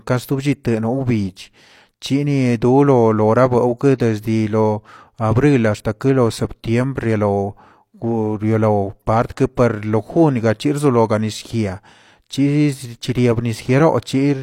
nika sto llit de no wbich chini dololo arabewkede dezdilo abri axtake lo septiembre tomgrielo gorielo part keparli lo jun gacher zologanillguia chis chiriabianisguerit chis